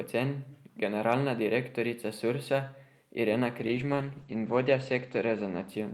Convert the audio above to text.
cen, generalna direktorica Sursa Irena Križman in vodja sektorja za